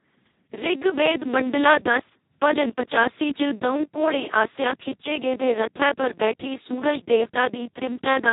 ऋग्वेद मंडला दस, भजन पचासी च द'ऊं घोड़ें आसेआ खिच्चे गेदे रथै पर बैठी सूरज देवता दी त्रीमतै